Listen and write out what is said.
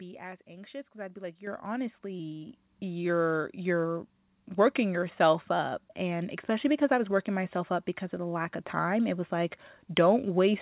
be as anxious cuz I'd be like you're honestly you're you're working yourself up and especially because I was working myself up because of the lack of time it was like don't waste